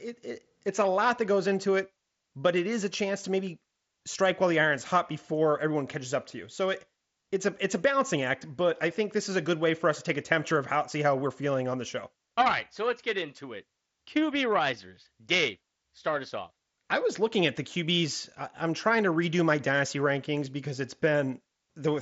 It, it, it's a lot that goes into it, but it is a chance to maybe strike while the iron's hot before everyone catches up to you. So it it's a it's a balancing act, but I think this is a good way for us to take a temperature of how see how we're feeling on the show. All right, so let's get into it. QB risers, Dave, start us off. I was looking at the QBs. I'm trying to redo my dynasty rankings because it's been the